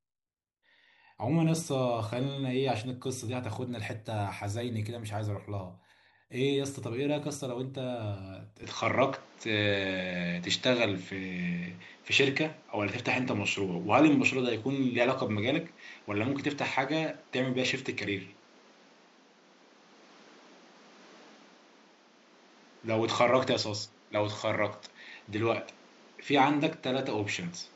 عموما يا اسطى خلينا ايه عشان القصه دي هتاخدنا لحته حزينه كده مش عايز اروح لها ايه يا اسطى طب ايه رايك يا اسطى لو انت اتخرجت آه، تشتغل في في شركة او ولا تفتح انت مشروع وهل المشروع ده هيكون ليه علاقة بمجالك ولا ممكن تفتح حاجة تعمل بيها شيفت كارير لو اتخرجت يا صاص لو اتخرجت دلوقتي في عندك ثلاثة اوبشنز